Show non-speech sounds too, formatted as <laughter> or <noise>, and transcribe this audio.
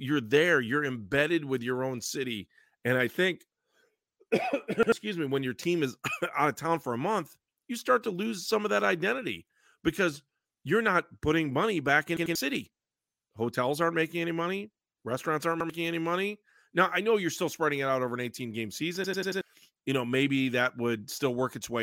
you're there, you're embedded with your own city. And I think, <coughs> excuse me, when your team is <coughs> out of town for a month, you start to lose some of that identity because you're not putting money back into the city. Hotels aren't making any money, restaurants aren't making any money. Now, I know you're still spreading it out over an 18 game season, and you know, maybe that would still work its way